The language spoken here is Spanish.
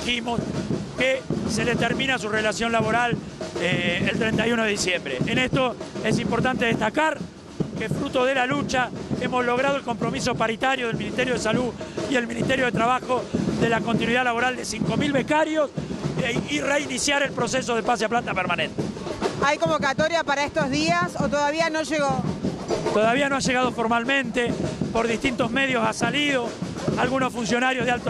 exigimos que se le termina su relación laboral eh, el 31 de diciembre. En esto es importante destacar que fruto de la lucha hemos logrado el compromiso paritario del Ministerio de Salud y el Ministerio de Trabajo de la continuidad laboral de 5.000 becarios eh, y reiniciar el proceso de pase a planta permanente. ¿Hay convocatoria para estos días o todavía no llegó? Todavía no ha llegado formalmente, por distintos medios ha salido, algunos funcionarios de alto